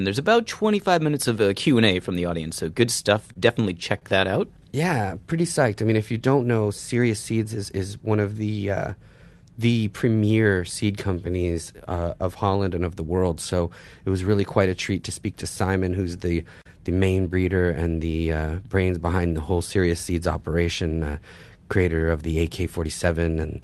there's about 25 minutes of uh, a Q&A from the audience. So good stuff. Definitely check that out. Yeah, pretty psyched. I mean, if you don't know, Serious Seeds is is one of the uh, the premier seed companies uh, of Holland and of the world. So it was really quite a treat to speak to Simon, who's the the main breeder and the uh, brains behind the whole Serious Seeds operation, uh, creator of the AK-47 and